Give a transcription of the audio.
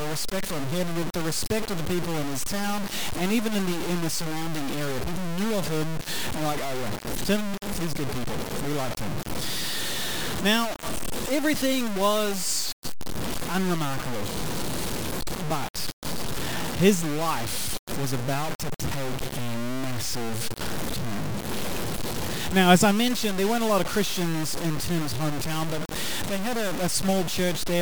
of respect for him. He had re the respect of the people in his town and even in the in the surrounding area. People knew of him and like, oh yeah, Tim, he's good people. We liked him. Now, everything was unremarkable, but his life was about to take a massive turn. Now, as I mentioned, there weren't a lot of Christians in Tim's hometown, but they had a, a small church there,